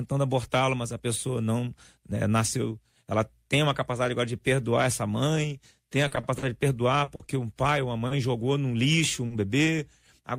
tentando abortá-lo, mas a pessoa não né, nasceu, ela tem uma capacidade agora de perdoar essa mãe, tem a capacidade de perdoar porque um pai ou uma mãe jogou num lixo um bebê.